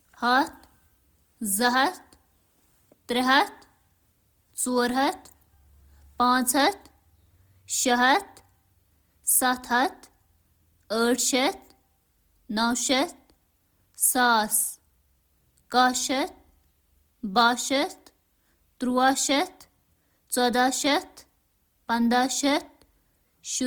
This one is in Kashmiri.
ہتھ، زٕ ہتھ، ترٛےٚ ہتھ، ژور ہتھ، پانٛژ ہتھ، شیٚہ ہتھ، ستھ ہتھ، ٲٹھ ہتھ، نو ہتھ ،